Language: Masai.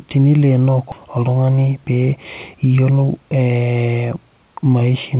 tenileeno oltung'ani pee iyiolou ee maisha